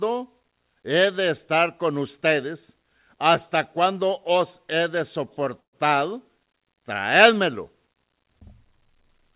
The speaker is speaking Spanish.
he de estar con ustedes? ¿Hasta cuándo os he de soportar? Traédmelo.